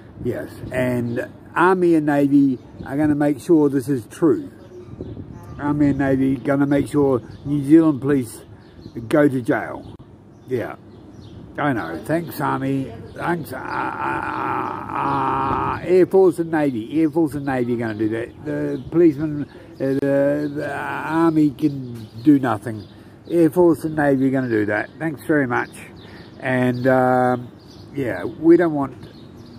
Yes, and Army and Navy are going to make sure this is true. Army and Navy going to make sure New Zealand police go to jail. Yeah. I know. Thanks, Army. Thanks, uh, uh, uh, Air Force and Navy. Air Force and Navy are going to do that. The policemen, uh, the, the, Army can do nothing. Air Force and Navy are going to do that. Thanks very much. And um, yeah, we don't want